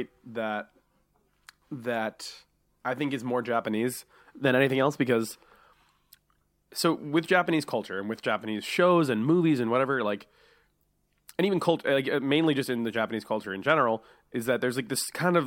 that that I think is more Japanese than anything else because so with Japanese culture and with Japanese shows and movies and whatever, like, and even cult, like uh, mainly just in the Japanese culture in general, is that there's like this kind of